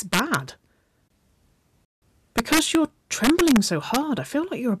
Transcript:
bad. Because you're trembling so hard, I feel like you're